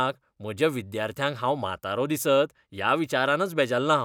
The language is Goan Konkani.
म्हज्या विद्यार्थ्यांक हांव म्हातारो दिसत ह्या विचारानच बेजारलां हांव.